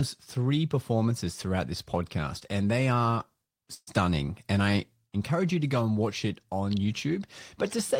three performances throughout this podcast, and they are stunning. And I encourage you to go and watch it on YouTube. But to save